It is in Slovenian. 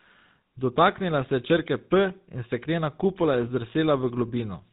Dotaknila se je črke P in steklena kupola je zdrsela v globino.